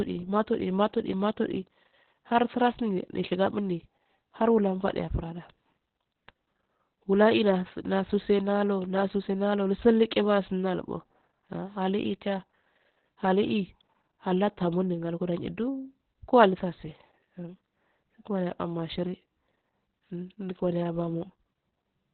matu'di matu'di matu'di matu'di har furasndi nishagabindi har wulunbandiya furanna wula'ila nasusenalo nasuse nalo nusalqe laubbo ahh aliqiya ali'i anatalmo nalgode iduuwalsaale kimaniya yalbo ashin kimaniyabamo